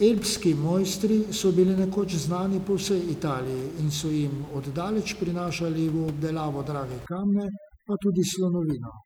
Elbski mojstri so bili nekoč znani po vsej Italiji in so jim od daleč prinašali v obdelavo drage kamne pa tudi slonovino.